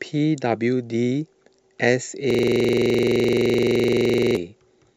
P W D S A A